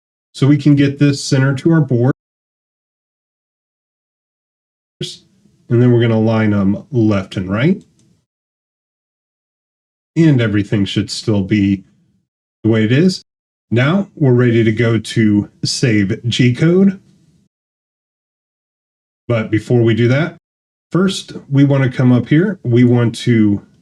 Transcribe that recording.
so we can get this center to our board. vectors. And then we're going to align them left and right. And everything should still be the way it is. Now we're ready to go to save G code. But before we do that, first we want to come up here. We want to